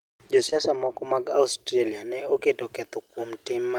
Josiasa moko mag Australia ne oketo ketho kuom tim